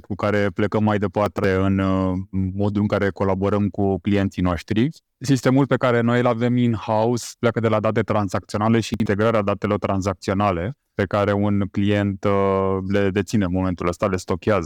cu care plecăm mai departe în uh, modul în care colaborăm cu clienții noștri. Sistemul pe care noi îl avem in-house pleacă de la date tranzacționale și integrarea datelor tranzacționale pe care un client uh, le deține în momentul ăsta, le stochează,